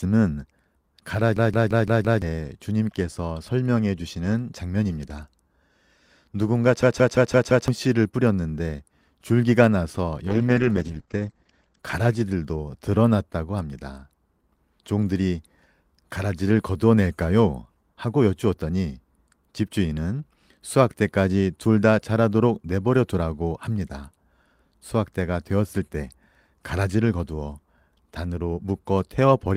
말씀은 가라지의 대해 주님께서 설명해 주시는 장면입니다. 누군가 자기 씨를 뿌렸는데 줄기가 나서 열매를 맺을 때 가라지들도 드러났다고 합니다. 종들이 가라지를 거두어낼까요? 하고 여쭈었더니 집주인은 수확 때까지 둘 다 자라도록 내버려 두라고 합니다. 수확 때가 되었을 때 가라지를 거두어 단으로 묶어 태워 버릴